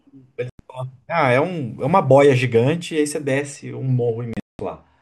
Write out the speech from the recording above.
eles falam, ah, é um, é uma boia gigante e aí você desce um morro imenso lá.